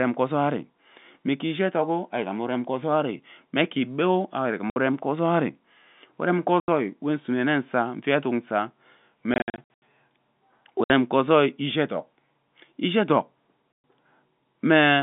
urem gee ozoi me gee igben me uren gee ozoim ari mme gee ishi eduk oh ari igham urem gee ozoin ari mme gee igbe ari igham urem gee ozoin ari urem gee ozoin we usune nne nsa nfiet edak usa me ishi edok ishi edok nsa me ishi edok ishi edok me